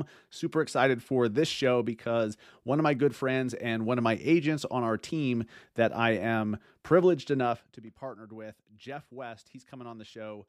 Super excited for this show because one of my good friends and one of my agents on our team that I am privileged enough to be partnered with, Jeff West, he's coming on the show